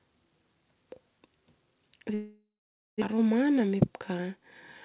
ro mana mepka